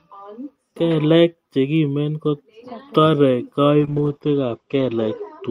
Kelek chekimen kotere kaimutietab kelek